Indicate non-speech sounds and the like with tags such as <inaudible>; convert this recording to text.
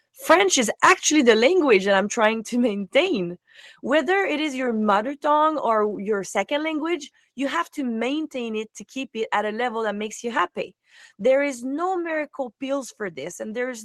French is actually the language that I'm trying to <laughs> maintain. Whether it is your mother tongue or your second language, you have to maintain it to keep it at a level that makes you happy. There is no miracle pills for this and there is